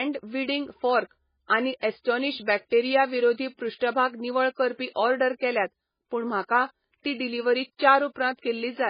Hand weeding fork आनी astonish bacteria विरोधी पृष्ठभाग निवळ करपी ऑर्डर केल्यात पूण म्हाका ती डिलिव्हरी चार उपरांत केल्ली जाय.